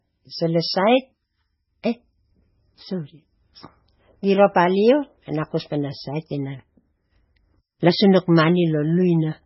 disaia sait e sori, giro paliu nak xus pana sait ina lasinuk mani lo lui ina